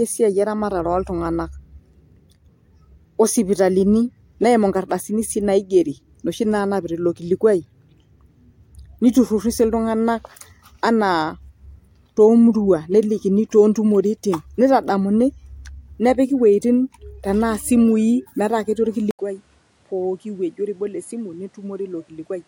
esiai eramatere ooltung'anak, osipitalini neimu nkardasini sii naigeri noshi naanapita ilo kilikwai ,neiruri sii iltung'anak anaa toomurua nelikini toontumoritin neitadamuni nepiki wueitin tenaa simui metaa ketii orkilikwai pooki wueji, ore piibol esimu nitumore ilo kilikwai